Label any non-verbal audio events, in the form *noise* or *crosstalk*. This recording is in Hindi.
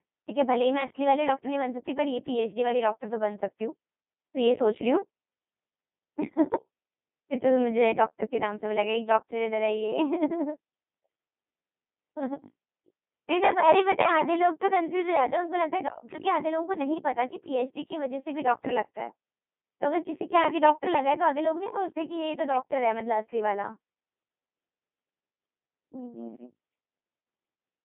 ठीक है भले ही मैं असली वाले डॉक्टर नहीं बन सकती पर ये पीएचडी वाली डॉक्टर तो बन सकती हूँ तो ये सोच रही हूँ *laughs* फिर तो मुझे डॉक्टर के नाम से भी लगे एक डॉक्टर इधर आइए *laughs* फिर ना अरे पता है आधे लोग तो कंफ्यूज हो जाते हैं उनको लगता है डॉ- क्योंकि आधे लोगों को नहीं पता कि पीएचडी की वजह से भी डॉक्टर लगता है तो अगर किसी के आगे डॉक्टर लगा है तो आधे लोग नहीं सोचते कि ये तो डॉक्टर है मतलब असली वाला हम्म